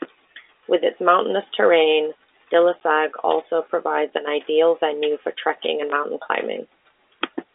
With its mountainous terrain, Dilasag also provides an ideal venue for trekking and mountain-climbing.